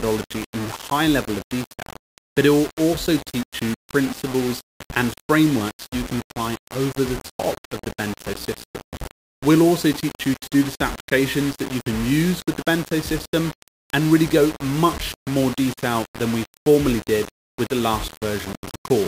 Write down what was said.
methodology in high level of detail, but it will also teach you principles and frameworks you can apply over the top of the Bento system. We'll also teach you to-do list applications that you can use with the Bento system and really go much more detail than we formerly did with the last version of the course.